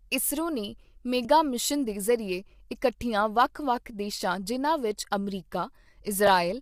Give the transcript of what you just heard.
ਇਸਰੋ ਨੇ mega mission ਦੇ ਜ਼ਰੀਏ ਇਕੱਠਿਆਂ ਵੱਖ ਵੱਖ ਦੇਸ਼ਾਂ, ਜਿਨ੍ਹਾਂ ਵਿੱਚ ਅਮਰੀਕਾ, ਇਜ਼ਰਾਈਲ,